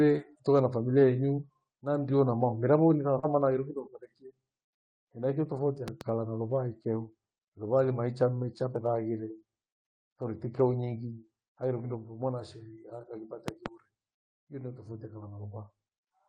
toka na familia yenyu na ndio namong. Mira muri thawathawa maana hareghiro nipate kie, henachio tofauti khala na luvaa haikeho. Luvaha haghire maisha mecha fedha haghire thoritikeo nyingi hairi mndumndu mwana wa sheria hata nipata kiburi nile tofauti thana na luvaha.